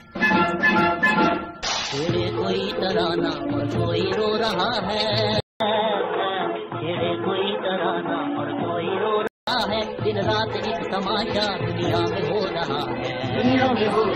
छेड़े कोई तराना और कोई रो रहा है छेड़े कोई तराना और कोई रो रहा है दिन रात एक तमाशा दुनिया में हो रहा है दुनिया में हो